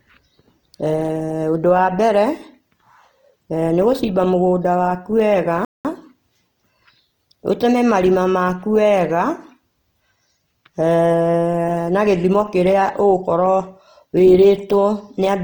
eh ũndũ wa mbere nĩ gũcimba mũgũnda waku wega, ũteme marima maku wega eh na gĩthimo kĩrĩa ũgũkorwo wĩĩrĩtwo nĩ andũ